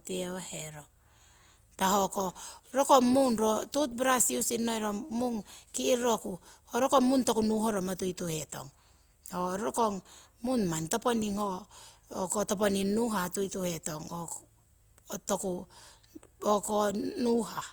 waherong. Impa hoko rokong mung ro tooth brush iusing ngoiro mung ki'roroku ho rokong mung toku nuhoromo tuituhetong. Ho rokong mung manni. toponing nuhah tuituhetong ho toku nuhah